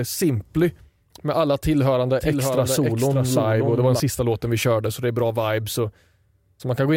Simply med alla tillhörande extra solon live och det var den sista låten vi körde så det är bra vibes. Och, så man kan gå